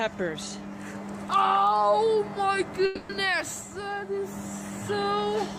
peppers. Oh my goodness, that is so